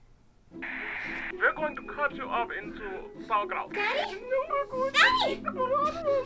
We're going to cut you up into sauerkraut. Daddy? No, Daddy! Of